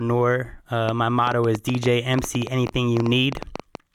entrepreneur. Uh, my motto is DJ MC anything you need.